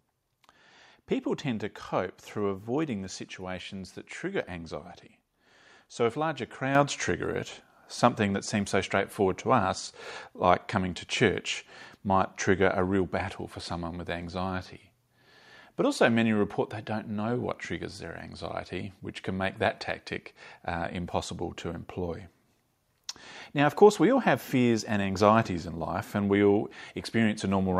People tend to cope through avoiding the situations that trigger anxiety. So, if larger crowds trigger it, something that seems so straightforward to us, like coming to church, might trigger a real battle for someone with anxiety. But also, many report they don't know what triggers their anxiety, which can make that tactic uh, impossible to employ. Now, of course, we all have fears and anxieties in life, and we all experience a normal